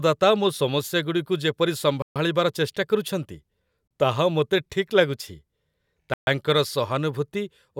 ମୋ ସମସ୍ୟାଗୁଡ଼ିକୁ ଯେପରି ସମ୍ଭାଳିବାର ଚେଷ୍ଟା କରୁଛନ୍ତି, ତାହା ମୋତେ ଠିକ୍ ଲାଗୁଛି। ତାଙ୍କର ସହାନୁଭୂତି